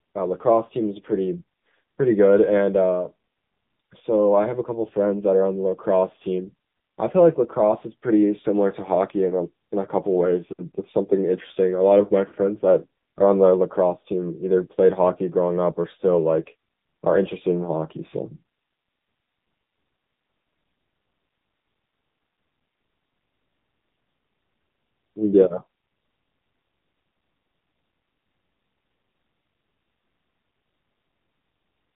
uh, lacrosse team is pretty pretty good, and uh, so I have a couple friends that are on the lacrosse team. I feel like lacrosse is pretty similar to hockey in a in a couple ways. That's something interesting. A lot of my friends that are on the lacrosse team either played hockey growing up or still like are interested in hockey. So yeah,